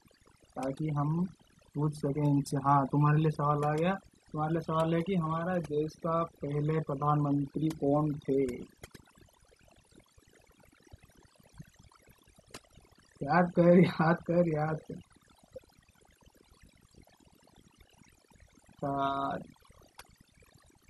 ताकि हम पूछ सकें इनसे हाँ तुम्हारे लिए सवाल आ गया तुम्हारे लिए सवाल है कि हमारा देश का पहले प्रधानमंत्री कौन थे याद कर याद कर याद कर अच्छा,